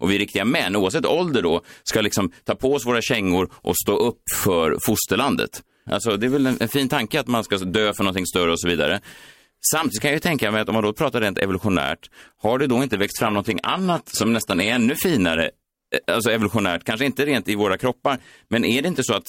och vi riktiga män, oavsett ålder då, ska liksom ta på oss våra kängor och stå upp för fosterlandet. Alltså det är väl en, fin tanke att man ska dö för någonting större och så vidare. Samtidigt kan jag ju tänka mig att om man då pratar rent evolutionärt, har det då inte växt fram någonting annat som nästan är ännu finare Eh, alltså evolutionärt, kanske inte rent i våra kroppar, men är det inte så att